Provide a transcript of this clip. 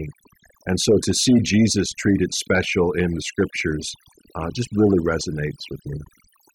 and so to see Jesus treat it special in the scriptures uh, just really resonates with me.